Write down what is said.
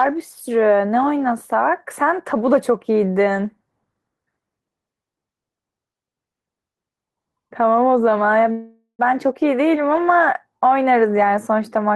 bir sürü. Ne oynasak? Sen tabu da çok iyiydin. Tamam o zaman. Ya ben çok iyi değilim ama oynarız yani sonuçta